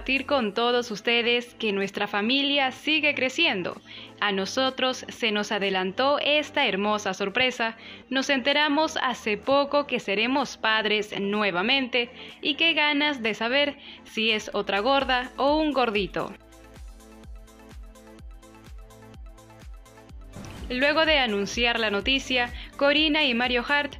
con todos ustedes que nuestra familia sigue creciendo. A nosotros se nos adelantó esta hermosa sorpresa. Nos enteramos hace poco que seremos padres nuevamente y qué ganas de saber si es otra gorda o un gordito. Luego de anunciar la noticia, Corina y Mario Hart